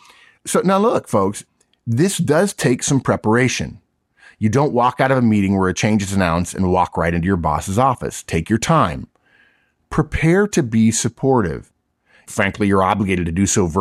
so now look, folks, this does take some preparation. You don't walk out of a meeting where a change is announced and walk right into your boss's office. Take your time. Prepare to be supportive. Frankly, you're obligated to do so